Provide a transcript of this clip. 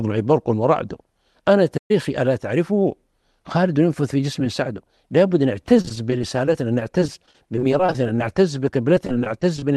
أضلعي برق ورعد أنا تاريخي ألا تعرفه خالد ينفث في جسم سعده لابد نعتز برسالتنا نعتز بميراثنا نعتز بقبلتنا نعتز